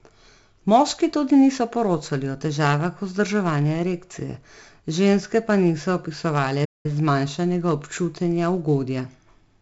Moški tudi niso poročali o težavah vzdrževanja erekcije, ženske pa niso opisovale zmanjšanega občutenja ugodja.